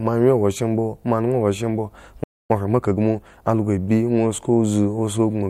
moawyen eo shyembo moa nuŋ wo shyembo ŋwo hre moa kan gmo also agbi dŋwo sko zi o si gbon